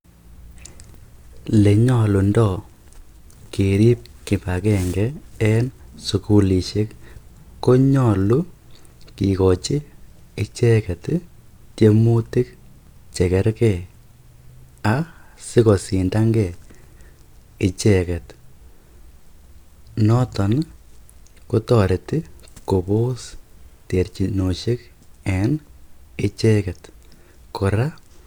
Elenyolundo kerib kibakenge en ngalekab sukulishek konyolu kikochi icheket kikochi tiemutik chekerkee asikosindange icheket noton kotoreti kobos terchinoshek en icheket, kora